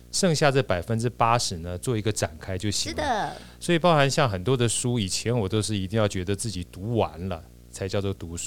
剩下这百分之八十呢，做一个展开就行了。是的。所以包含像很多的书，以前我都是一定要觉得自己读完了才叫做读书，